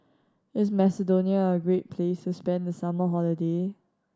is Macedonia a great place to spend the summer holiday